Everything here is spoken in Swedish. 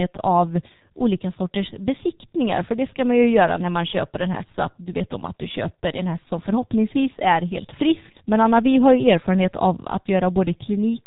av olika sorters besiktningar. För det ska man ju göra när man köper en häst så att du vet om att du köper en häst som förhoppningsvis är helt frisk. Men Anna, vi har ju erfarenhet av att göra både klinik